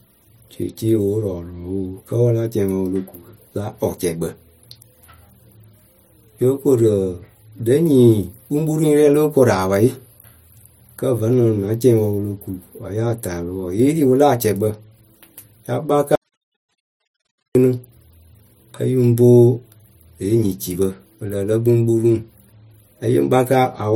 ceeceewe wɔɔ la wɨcɛkpǝ Yóo koru ǝǝ, lě nyikpuŋkpuruŋyǝ rɛ lóo koru apwɛyɩ kǝ́ vǝ́nɨŋ na cɛŋwǝ wɨ lo ku wǝ́ yáa taalɨ wɔɔ, yée ri wɨla acɛkpǝ Ya kpata tɨnɨ.,Ǝ yɨ ŋ pwoo lě enyicipǝ pɨ lǝ lǝ kpuŋkpuruŋ ǝ yɨ ŋ kpaka